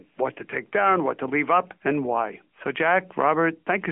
what to take down, what to leave up, and why. So, Jack, Robert, thank you